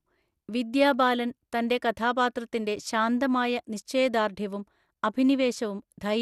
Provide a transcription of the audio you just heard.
"വിദ്യാ ബാലൻ തന്റെ കഥാപാത്രത്തിന്റെ ശാന്തമായ നിശ്ചയദാർഢ്യവും അഭിനിവേശവും